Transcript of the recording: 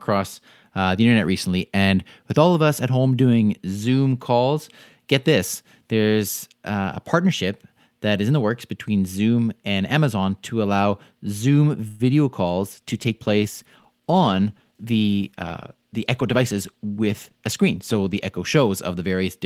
across uh, the internet recently. And with all of us at home doing Zoom calls, get this: there's uh, a partnership that is in the works between Zoom and Amazon to allow Zoom video calls to take place on the uh, the Echo devices with a screen. So the Echo shows of the various